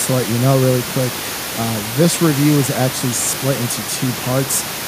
to let you know really quick uh, this review is actually split into two parts.